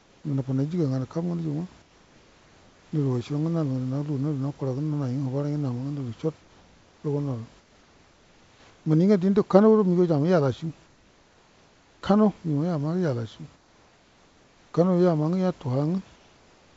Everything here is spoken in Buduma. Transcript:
nəfanai jiga ngnə kab nga nuju uga nuluwa chu nga nalu gədə nalu nalu namai nakwaragə ngə nhənai həbaraingə nəma ngə nulu chot rugu nolə mininga dində kano da migau jamnai yala chukano ina yama nga yolaa chu kano yo yama nga yatu ha uga